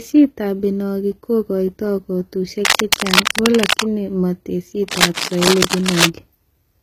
Tesisyitab Binogi kokotoi kotushek chechang alakini ma tesisyitab Swahili Binogi